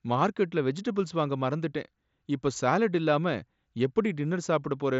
மார்கெட்ல vegetables வாங்க மறந்துட்டேன், இப்ப சாலட் இல்லாம எப்படி டின்னர் சாப்பிடப் போறேனோ!